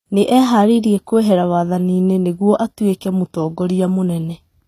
Nĩ eharĩirie kwehera wathani-inĩ nĩguo atuĩke mũtongoria mũnene.